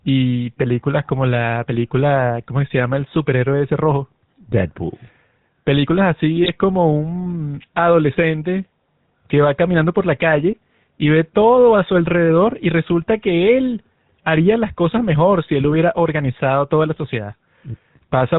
y películas como la película, ¿cómo se llama? El superhéroe ese rojo. Deadpool. Películas así es como un adolescente que va caminando por la calle y ve todo a su alrededor y resulta que él haría las cosas mejor si él hubiera organizado toda la sociedad pasa